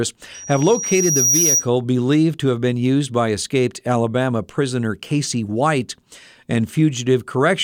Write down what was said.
have located the vehicle believed to have been used by escaped Alabama prisoner Casey White and fugitive corrections